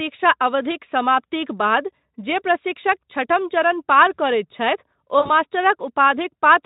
प्रतीक्षा अवधिक समाप्तिक बाद, जे प्रशिक्षक छठम चरण पार करैत छथि, ओ मास्टरक उपाधिक पात्र